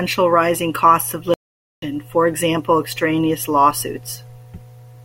potential rising costs of litigation, for example, extraneous lawsuits.